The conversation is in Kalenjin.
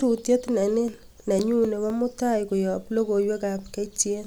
sirutiet nenin nenyun nebo mutai koyop logoiwek ab ktn